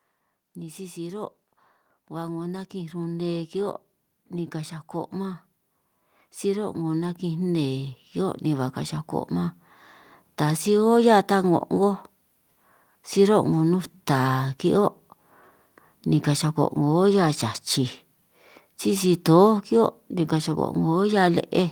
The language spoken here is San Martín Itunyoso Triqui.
ni sisi ruhuo' ba 'ngo nakinj rune ki'hio' ni ka'anj xako' man, si ruhuo' 'ngo nakinj nne ki'hio' ni ba' ka'anj xako man, ta si olla ta ko'ngoj si ruhuo' 'ngo nuta ki'hio' ni ka'anj xako' 'ngo olla xachij, sisi toj ki'hio' ni ka'anj xako' 'ngo olla le'ej.